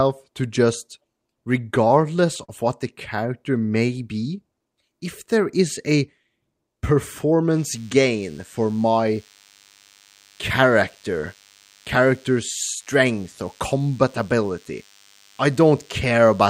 to just regardless of what the character may be, if there is a performance gain for my character, character's strength or combatability, I don't care about the